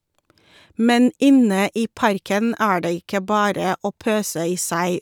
Men inne i parken er det ikke bare å pøse i seg